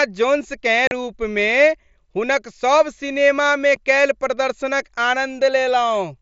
जोन्सकेँ रूपमे हुनक सभ सिनेमामे कयल प्रदर्शनक आनन्द लेलहुँ।